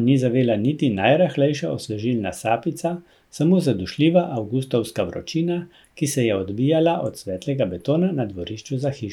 ni zavela niti najrahlejša osvežilna sapica, samo zadušljiva avgustovska vročina, ki se je odbijala od svetlega betona na dvorišču za